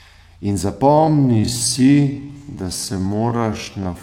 In zapomni si, da se moraš na